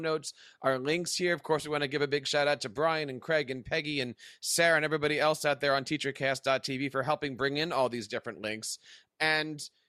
notes, our links here. Of course, we want to give a big shout out to Brian and Craig and Peggy and Sarah and everybody else out there on teachercast.tv for helping bring in all these different links. And